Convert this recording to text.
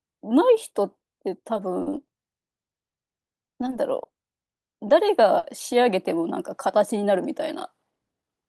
上手い人って多分、なんだろう。誰が仕上げてもなんか形になるみたいな。